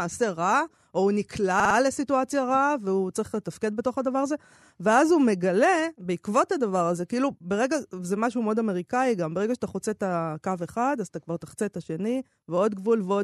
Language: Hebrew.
מעשה רע, או הוא נקלע לסיטואציה רעה, והוא צריך לתפקד בתוך הדבר הזה. ואז הוא מגלה, בעקבות הדבר הזה, כאילו, ברגע, זה משהו מאוד אמריקאי גם, ברגע שאתה חוצה את הקו אחד, אז אתה כבר תחצה את השני, ועוד גבול ועוד